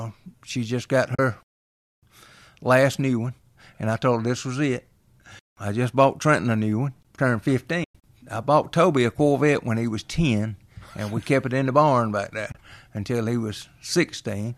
she just got her last new one. And I told her this was it. I just bought Trenton a new one, turned 15. I bought Toby a Corvette when he was 10, and we kept it in the barn back there until he was 16.